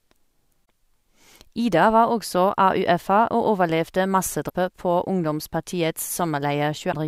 Ida var også AUF-er og overlevde massedrapet på ungdomspartiets sommerleir 22.